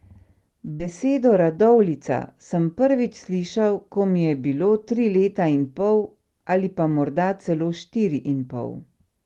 Besedo radovljica sem prvič slišal, ko mi je bilo tri leta in pol ali pa morda celo štiri in pol.